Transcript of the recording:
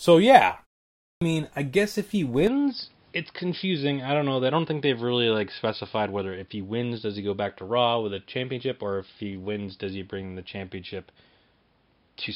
So, yeah, mean, I guess if he wins, it's confusing. I don't know. I don't think they've really like specified whether if he wins, does he go back to Raw with a championship, or if he wins, does he bring the championship to